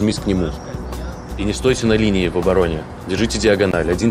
к нему. И не стойте на линии в обороне. Держите диагональ. Один